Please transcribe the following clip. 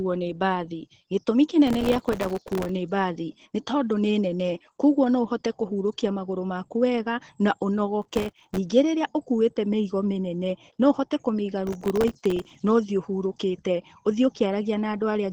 nĩ mbathi. Gĩtũmi kĩnene gĩa kwenda gũkuo nĩ mbathi nĩtondũ nĩ nene, koguo no ũhote kũhurũkia magũrũ maku weega na ũnogoke. Ningĩ rĩrĩa ũkũĩte mĩrigo mĩnene, no ũhote kũmĩiga rungu rwa itĩ, no ũthiĩ ũhurũkĩte, ũthiĩ ũkĩaragia na andũ arĩa